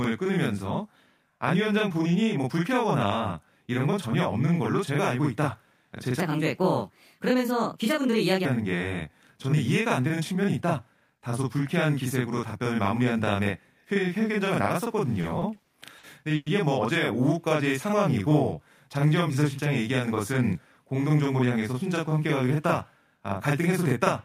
끊으면서 안 위원장 본인이 뭐 불쾌하거나 이런 건 전혀 없는 걸로 제가 알고 있다. 재차 강조했고 그러면서 기자분들이 이야기하는 게 저는 이해가 안 되는 측면이 있다. 다소 불쾌한 기색으로 답변을 마무리한 다음에 회, 회견장을 나갔었거든요. 근데 이게 뭐 어제 오후까지의 상황이고 장지원 비서실장이 얘기하는 것은 공동정보를 향해서 손잡고 함께 가기로 했다. 아, 갈등 해소됐다.